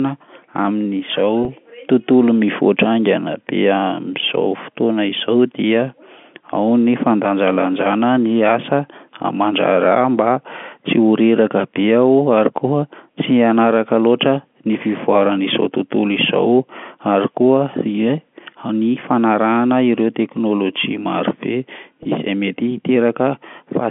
amin'izao tontolo mivaotra haingana be amin'izao fotoana izao dia ao ny fandanjalanjana ny asa aman-draraha mba tsy ho rereka be aho, ary ko tsy hanaraka laotra ny fivoaran'izao tontolo izao, ary koa dia ny fanarahana ireo teknôlojia maro be izay mety hiteraka